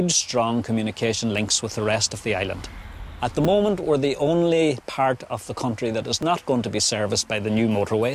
strong communication links with the rest of the island. At the moment, we're the only part of the country that is not going to be serviced by the new motorways,